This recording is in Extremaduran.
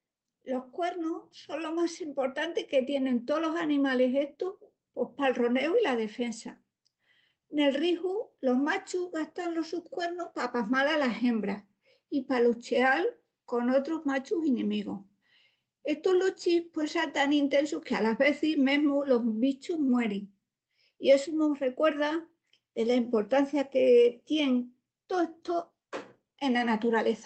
Los cuernus son lo más emportanti que tienin tolos animalis estus pos pal roneu i la defensa. Nel rixu, los machus gastan los sus cuernus pa apasmal alas hembras i pa lucheal con otrus machus inimigus. Estus luchis puein sel intesus i, alas vezis, fatalis, lo que mos recuerda dela emportancia que tien to esto ena naturaleza.